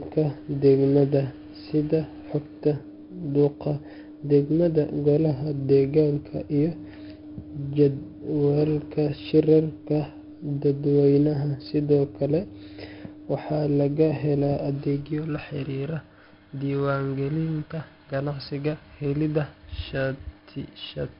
degmada, sida xogta duqa degmada, golaha deegaanka, iyo jadwalka shirarka dadweynaha. Sidoo kale, waxaa laga helaa adeegyo la xiriira diiwaangelinta ganacsiga, helidda